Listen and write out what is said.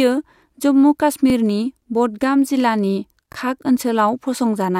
जम्मु कश्मीरनि बडगाम जिलानि खाग ओनसोलाव फसंजानाय।